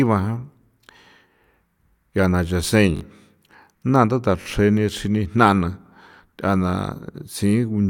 yaa naa dasen na thu dechrini nja na tsji